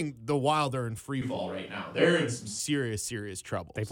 think the Wild are in free fall right now. They're in some serious serious trouble. They've